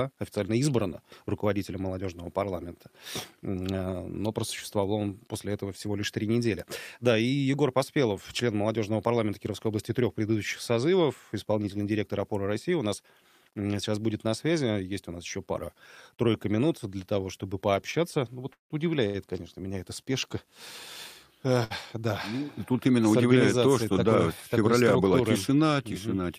официально избрана руководителем молодежного парламента. Э, но просуществовал он после этого всего лишь три недели. Да, и Егор Поспелов, член молодежного парламента Кировской области трех предыдущих созывов, исполнительный директор «Опоры России» у нас сейчас будет на связи. Есть у нас еще пара-тройка минут для того, чтобы пообщаться. Ну, вот удивляет, конечно, меня эта спешка. Э, да. Ну, тут именно удивляет то, что такой, да, с февраля была тишина, тишина, угу.